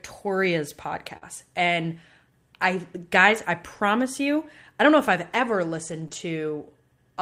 Victoria's podcast. And I, guys, I promise you, I don't know if I've ever listened to